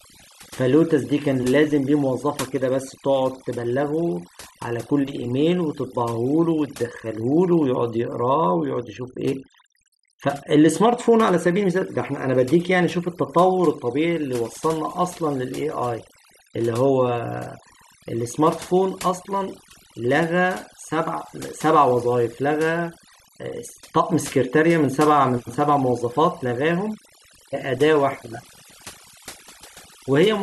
فلوتس دي كان لازم ليه موظفة كده بس تقعد تبلغه على كل ايميل وتطبعه له وتدخله له ويقعد يقراه ويقعد يشوف ايه فالسمارت فون على سبيل المثال ده احنا انا بديك يعني شوف التطور الطبيعي اللي وصلنا اصلا للاي اي اللي هو السمارت فون اصلا لغى سبع سبع وظائف لغى آه، طقم سكرتارية من سبع من سبع موظفات لغاهم أداة واحدة وهي